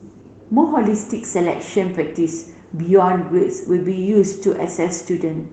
more holistic selection practice beyond grades will be used to assess student